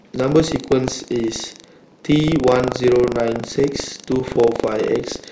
Number sequence IS T one Zero nine six two four five X